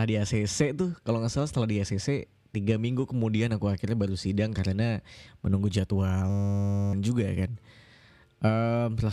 di ACC tuh kalau nggak salah setelah di ACC tiga minggu kemudian aku akhirnya baru sidang karena menunggu jadwal juga kan um,